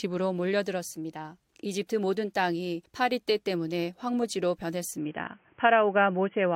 집으로 몰려들었습니다. 이집트 모든 땅이 파리떼 때문에 황무지로 변했습니다. 파라오가 모세와